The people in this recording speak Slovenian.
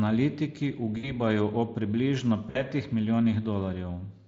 Analitiki ugibajo o približno petih milijonih dolarjev.